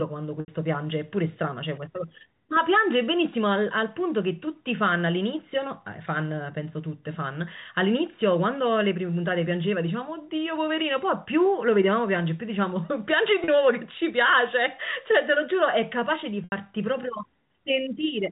quando questo piange, è pure strano, cioè questa cosa. Ma piange benissimo al, al punto che tutti i fan all'inizio, no? Eh, fan, penso tutte fan, All'inizio, quando le prime puntate piangeva, dicevamo, oddio, poverino, poi più lo vedevamo piangere, più diciamo, piangi di nuovo che ci piace. Cioè, te lo giuro, è capace di farti proprio sentire,